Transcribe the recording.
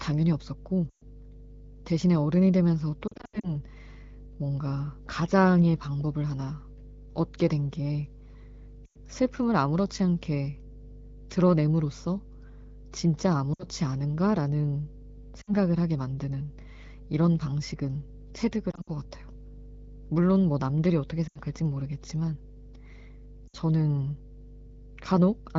당연히 없었고, 대신에 어른이 되면서 또 다른 뭔가 가장의 방법을 하나 얻게 된 게 슬픔을 아무렇지 않게 드러냄으로써 진짜 아무렇지 않은가라는 생각을 하게 만드는 이런 방식은 체득을 한 것 같아요. 물론 뭐 남들이 어떻게 생각할진 모르겠지만 저는 간혹